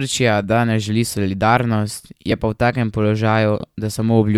Grčija danes želi solidarnost, je pa v takem položaju, da samo